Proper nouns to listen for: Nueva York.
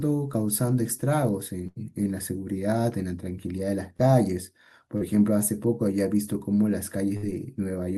causando estragos en, en la seguridad, en la tranquilidad de las calles. Por ejemplo, hace poco ya he visto cómo las calles de Nueva